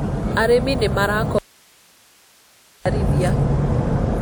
arĩmi nĩ marakorwo gũciarithia